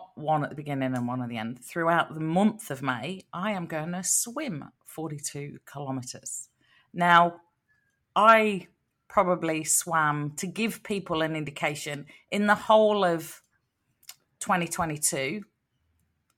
one at the beginning and one at the end, throughout the month of May, I am going to swim 42 kilometres. Now, I probably swam to give people an indication in the whole of 2022